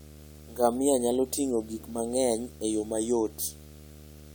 Ngamia nyalo ting'o gik mang'eny e yo mayot.